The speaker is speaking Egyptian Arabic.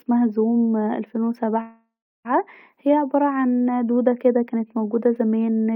اسمها زوما الفين وسبعة هي عباره عن دوده كدا كانت موجودة زمان